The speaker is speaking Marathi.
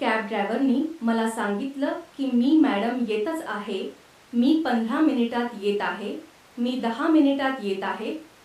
कॅब ड्रायवरनी मला सांगितलं की मी मॅडम येतच आहे मी पंधरा मिनटात येत आहे मी दहा मिनटात येत आहे